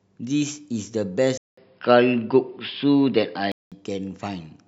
this is the best Kalguksu that I can find